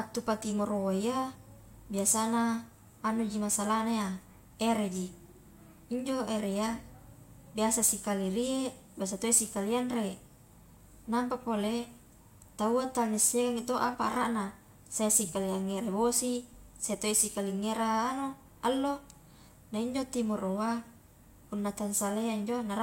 attu patimoroa iya biasana anuji masalahna ia ereji, injo erea biasa sikali rie biasa toi sikali anre, nampa pole taua tala naissengangi to apa arrana sia sikaliang ngera bosi sia sikali ngera anu allo, nah injo timoroapunna tansalea i injo narapi